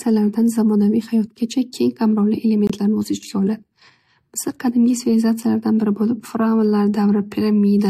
svilizatsiyalardan zamonaviy hayotgacha keng qamrovli elementlarni o'z ichiga oladi. Misr qadimgi svilizatsiyalardan biri bo'lib fravnlar davri piramidalar,